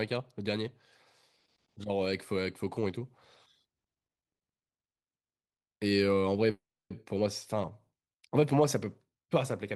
America, le dernier, genre euh, avec, Fa- avec Faucon et tout. Et euh, en vrai, pour moi, c'est. Enfin, en fait, pour moi, ça peut pas s'appeler